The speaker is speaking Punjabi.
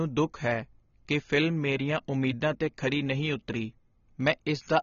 ਦੁੱਖ ਹੈ ਕਿ ਫ਼ਿਲਮ ਮੇਰੀਆਂ ਉਮੀਦਾਂ 'ਤੇ ਖਰੀ ਨਹੀਂ ਉਤਰੀ। ਮੈਂ ਇਸ ਦਾ